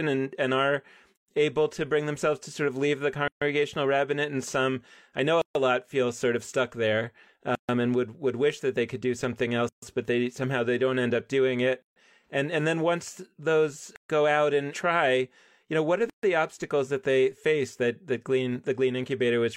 and, and are able to bring themselves to sort of leave the congregational rabbinate, and some I know a lot feel sort of stuck there um, and would would wish that they could do something else, but they somehow they don't end up doing it. And and then once those go out and try, you know, what are the obstacles that they face that that Glean the Glean Incubator was